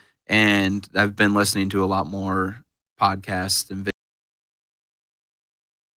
And I've been listening to a lot more podcasts and